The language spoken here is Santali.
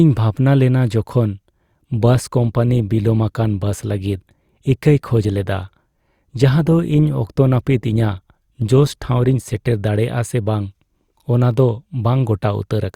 ᱵᱷᱟᱵᱱᱟ ᱞᱮᱱᱟ ᱡᱚᱠᱷᱚᱱ ᱵᱟᱥ ᱠᱳᱢᱯᱟᱱᱤ ᱵᱤᱞᱳᱢ ᱟᱠᱟᱱ ᱵᱟᱥ ᱞᱟᱹᱜᱤᱫ ᱤᱠᱟᱹᱭ ᱠᱷᱚᱡ ᱞᱮᱫᱟ, ᱡᱟᱦᱟᱸᱫᱚ ᱤᱧ ᱚᱠᱛᱚᱱᱟᱹᱯᱤᱛ ᱤᱧᱟᱹᱜ ᱡᱚᱥ ᱴᱷᱟᱶ ᱨᱤᱧ ᱥᱮᱴᱮᱨ ᱫᱟᱲᱮᱭᱟᱜᱼᱟ ᱥᱮ ᱵᱟᱝ ᱚᱱᱟᱫᱚ ᱵᱟᱝ ᱜᱚᱴᱟ ᱩᱛᱟᱹᱨ